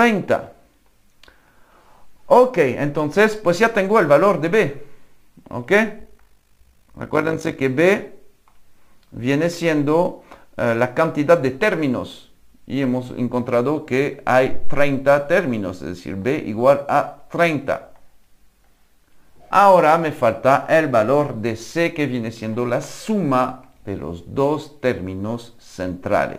30. Ok, entonces pues ya tengo el valor de b. ¿Ok? Acuérdense que b viene siendo eh, la cantidad de términos y hemos encontrado que hay 30 términos, es decir, b igual a 30. Ahora me falta el valor de c que viene siendo la suma de los dos términos centrales.